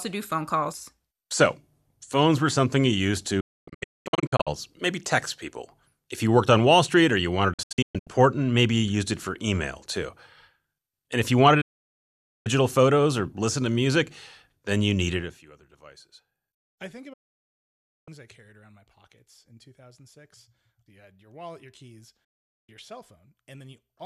do phone calls. So, phones were something you used to make phone calls, maybe text people. If you worked on Wall Street or you wanted to seem important, maybe you used it for email too. And if you wanted digital photos or listen to music, then you needed a few other devices. I think about things I carried around my pockets in 2006. You had your wallet, your keys, your cell phone, and then you